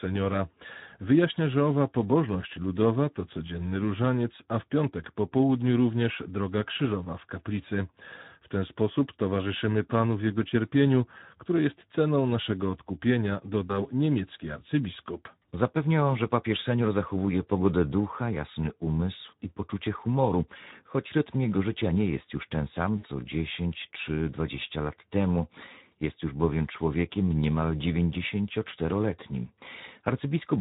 seniora. Wyjaśnia, że owa pobożność ludowa to codzienny różaniec, a w piątek po południu również droga krzyżowa w kaplicy. W ten sposób towarzyszymy Panu w Jego cierpieniu, które jest ceną naszego odkupienia, dodał niemiecki arcybiskup. Zapewniał, że papież senior zachowuje pogodę ducha, jasny umysł i poczucie humoru, choć rytm jego życia nie jest już ten sam co 10 czy 20 lat temu. Jest już bowiem człowiekiem niemal 94-letnim. Arcybiskup